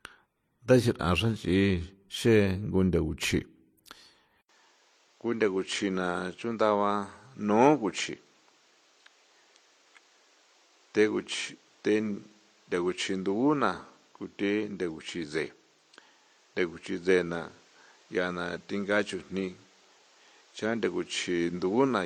Taxi a xranch'i xengo ndaguchi' kuntha guchina chuntha ba nu guchi the guchi the ntha guchi ndu u na kuthi ntha guchisen ntha guchisen na ya na thinga chujni nchan ntha guchi nduna